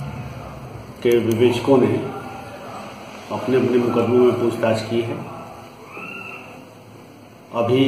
के विवेचकों ने अपने अपने मुकदमों में पूछताछ की है अभी